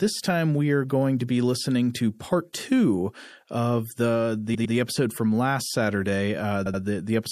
this time we are going to be listening to part two of the the episode from last Saturday, uh, the, the